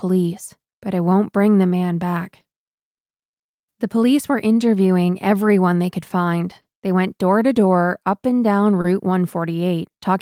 police, but it won't bring the man back. The police were interviewing everyone they could find they went door to door up and down Route 148, talking